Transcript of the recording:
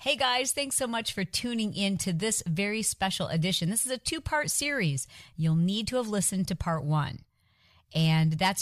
Hey guys, thanks so much for tuning in to this very special edition. This is a two part series. You'll need to have listened to part one. And that's